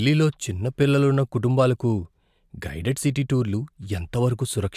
ఢిల్లీలో చిన్న పిల్లలున్న కుటుంబాలకు గైడెడ్ సిటీ టూర్లు ఎంత వరకు సురక్షితం